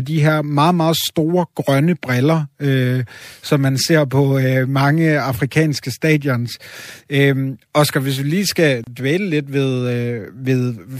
de her meget, meget store grønne briller, øh, som man ser på øh, mange afrikanske stadions. Øh, Oscar, hvis vi lige skal dvæle lidt ved, øh, ved